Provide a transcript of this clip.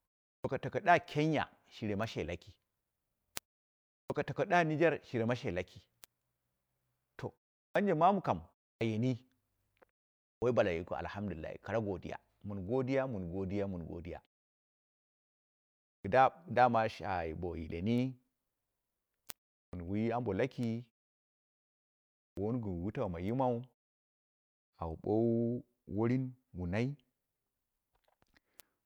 Boko tako da kinya shire ma she laki boko tako ɗa niger shire ma she laki to ɓanje maamu kani yireni woi ɓala yikiu alhamdulillahi kara godiya, mɨn godiya, mɨn godiya, mɨn godiya. Kɨdda daman shaaghai bo yileni wun wi ambo laki, wowun gɨn wutau ma yimmau au ɓoowu worin wu nai,